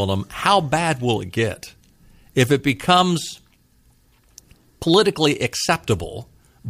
them, how bad will it get? If it becomes politically acceptable